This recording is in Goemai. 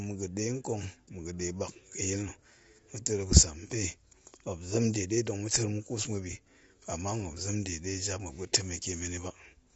ma̱ ga̱ de bak, dem ga̱yil ga̱san pe zem de, ɗe tong mu kus muop i, amma ma̱ zem ba, kuma muop zem de ɗe jap muop ga̱ tema ke men ba,